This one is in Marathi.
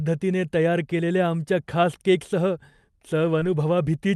पद्धतीने तयार केलेल्या आमच्या खास केकसह चव अनुभवा भीतीची!